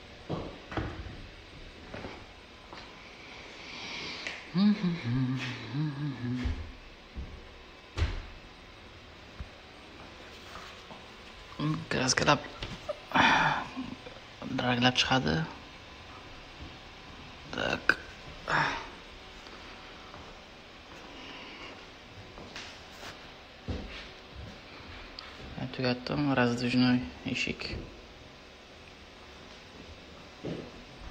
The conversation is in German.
Teraz mm, klap... Draglap szady. Tak. tugatdim раздвижной eshik